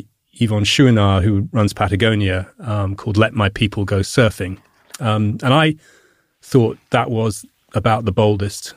Yvon Chouinard, who runs Patagonia, um, called Let My People Go Surfing. Um, and I thought that was about the boldest